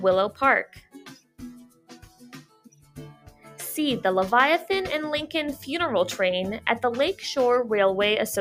Willow Park. See the Leviathan and Lincoln Funeral Train at the Lakeshore Railway